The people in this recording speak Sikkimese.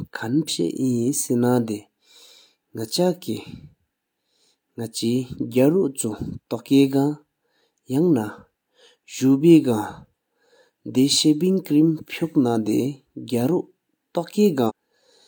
ཁང་ ཤ་ ནི་ སེ་ན་ དེ་ ནག་ཆ་ གང་ ནག་ ཆེ་ ག་རུ་ ཆུ་ ཐོག་ ཀེ་ གང་ ་ཡང་ན་ བརྗུད་ གང་ དེ་ ཤེབ་སེན་ ཕུག་ ན་ དེ་ ག་རུ་ ཐོགས་ གང་